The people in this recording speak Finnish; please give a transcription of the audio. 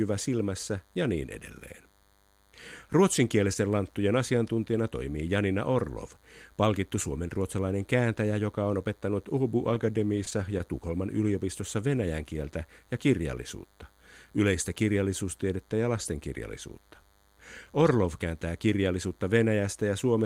silmässä ja niin edelleen. Ruotsinkielisten lanttujen asiantuntijana toimii Janina Orlov, palkittu suomen ruotsalainen kääntäjä, joka on opettanut Ubu Akademiissa ja Tukholman yliopistossa venäjän kieltä ja kirjallisuutta, yleistä kirjallisuustiedettä ja lastenkirjallisuutta. Orlov kääntää kirjallisuutta Venäjästä ja Suomesta